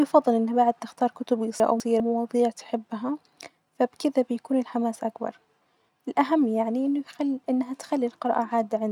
ويفظل إنها بعد تختار كتب جصيرة أو مواظيع تحبها ،فبده بيكون الحماس أكبر، الأهم يعني أنه يخ-أنها تخلي القراءة عادة